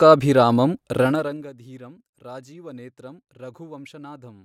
ಲೋಕಾಭಿರಾಮಂ ರಣರಂಗಧೀರಂ ರಾಜೀವನೇತ್ರಂ ರಘುವಂಶನಾಧಂ।